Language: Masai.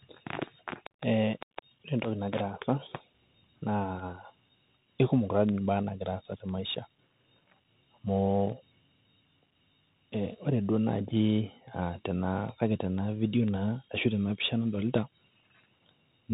Ee ore entoki nagira aasa naa kekumok ebaa naagira aasa teMaisha oo ee ore duo naaji tena tena video naa ashu tena pisha nadolita